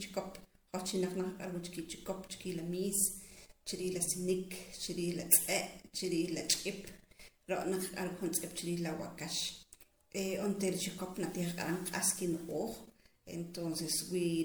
chikop hoj chilanaq naqaq'arwa chi kiij chikop chi kiij la miis chi riij la sinik chi riij la tz'e' chiriij la ch'ip ro'na nqaq'arwa juntz'ip chi riij la waakax, onteera chikop natiqaq'aram q'as kino'ooj entonces wi